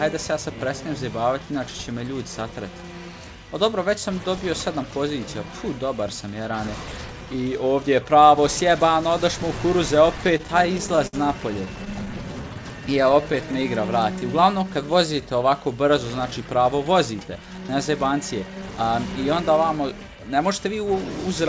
hajde se ja sad prestanem zabaviti inače će me ljudi satrati. O dobro već sam dobio 7 pozicija, puh dobar sam je rane. I ovdje je pravo sjebano, odašmo mu kuruze opet, aj izlaz napolje. I je opet me igra vrati, uglavnom kad vozite ovako brzo znači pravo vozite, ne zajebancije. A, I onda ovamo, ne možete vi u, u